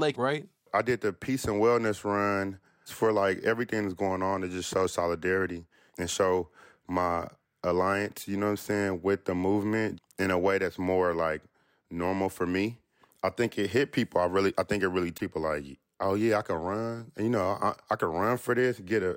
lake, right? I did the peace and wellness run for like everything that's going on to just show solidarity and show my alliance, you know what I'm saying, with the movement in a way that's more like normal for me. I think it hit people. I really, I think it really people. Like, oh yeah, I can run. You know, I, I can run for this, get an